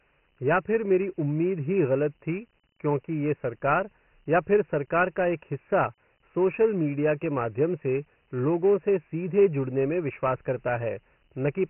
या फिर मेरी उम्मीद ही ग़लत थी, क्योंकि ये सरकार, या फिर सरकार का एक हिस्सा, सोशल मीडिया के माध्यम से, लोगों से सीधे जुड़ने में विश्वास करता है, न कि